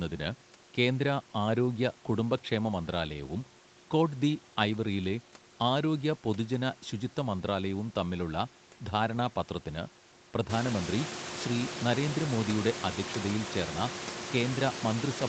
കേന്ദ്ര ആരോഗ്യ കുടുംബക്ഷേമ മന്ത്രാലയവും കോട്ട് ദി ഐവറിയിലെ ആരോഗ്യ പൊതുജന ശുചിത്വ മന്ത്രാലയവും തമ്മിലുള്ള ധാരണാപത്രത്തിന് പ്രധാനമന്ത്രി ശ്രീ നരേന്ദ്രമോദിയുടെ അദ്ധ്യക്ഷതയിൽ ചേർന്ന കേന്ദ്ര